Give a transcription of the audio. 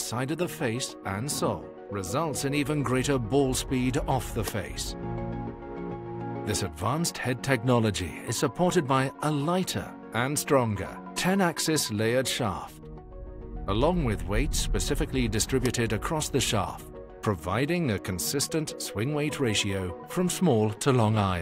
side of the face and sole, results in even greater ball speed off the face. This advanced head technology is supported by a lighter and stronger 10-axis layered shaft, along with weight specifically distributed across the shaft providing a consistent swing-weight ratio from small to long